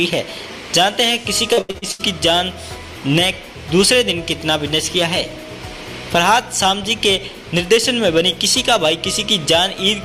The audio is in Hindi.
हुई है जानते हैं किसी का भाई किसी की जान ने दूसरे दिन कितना बिजनेस किया है फरहाद सामजी के निर्देशन में बनी किसी का भाई किसी की जान ईद